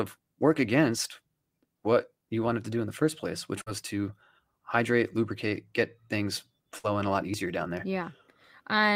of work against what you wanted to do in the first place, which was to hydrate, lubricate, get things flowing a lot easier down there. Yeah. And